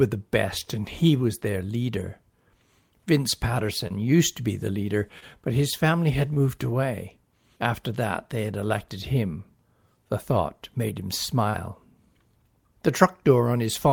the best, and he was their leader. Vince Patterson used to be the leader, but his family had moved away. After that, they had elected him the thought made him smile. The truck door on his